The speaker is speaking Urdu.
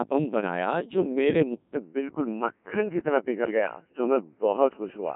اپم بنایا جو میرے منہ میں بالکل مکھن کی طرح پگھل گیا تو میں بہت خوش ہوا۔